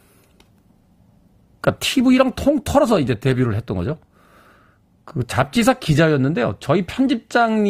그러니까 TV랑 통털어서 이제 데뷔를 했던 거죠. 그 잡지사 기자였는데요. 저희 편집장님이